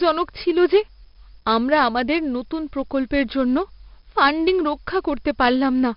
ছিল যে আমরা আমাদের নতুন প্রকল্পের জন্য ফাণ্ডিং রক্ষা করতে পারলাম না।